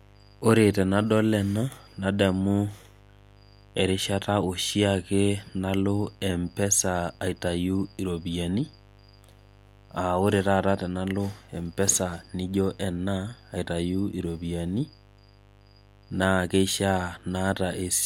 ore tenadol ena nadamu erishata ake oshieke nalo empesa, aitayu iopiyiani aa ore taata tenalo empesa niijo ena aitayu iropiyiani naa kishaa naata